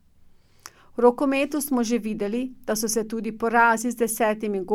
V rokometu smo že videli, da so se tudi porazi z desetimi